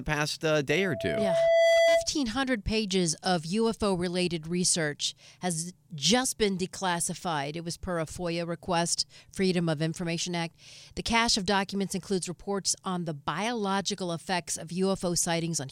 past uh, day or two. Yeah, 1,500 pages of UFO related research has just been declassified. It was per a FOIA request, Freedom of Information Act. The cache of documents includes reports on the biological effects of UFO sightings on